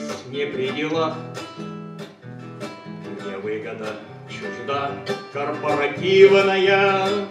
не при делах, Мне выгода чужда корпоративная.